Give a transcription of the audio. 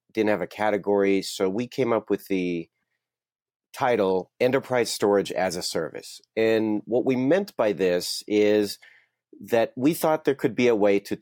didn't have a category, so we came up with the title Enterprise Storage as a Service. And what we meant by this is that we thought there could be a way to